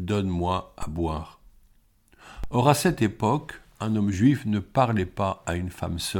Donne-moi à boire. Or, à cette époque, un homme juif ne parlait pas à une femme seule,